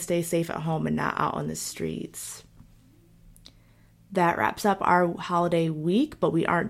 stay safe at home and not out on the streets. That wraps up our holiday week, but we aren't